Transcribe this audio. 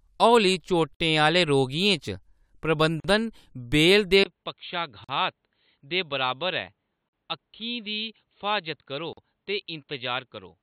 हौली चोटें आह्‌‌‌ले रोगियें च, प्रबंधन बेल दे पक्षाघात दे बराबर ऐ, अक्खीं दी फ्हाजत करो ते इंतजार करो।